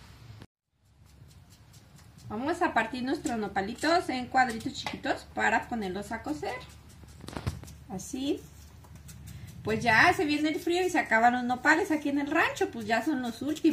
Vamos a partir nuestros nopalitos en cuadritos chiquitos para ponerlos a cocer. Así. Pues ya se viene el frío y se acaban los nopales aquí en el rancho, pues ya son los últimos.